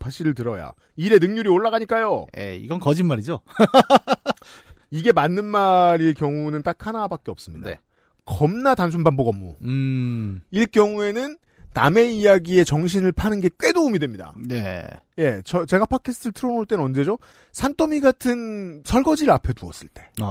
씨를 들어야 일의 능률이 올라가니까요. 에 예, 이건 거짓말이죠. 이게 맞는 말일 경우는 딱 하나밖에 없습니다. 네. 겁나 단순 반복 업무. 음. 일 경우에는 남의 이야기에 정신을 파는 게 꽤 도움이 됩니다. 네. 예, 저 제가 팟캐스트를 틀어놓을 때는 언제죠? 산더미 같은 설거지를 앞에 두었을 때,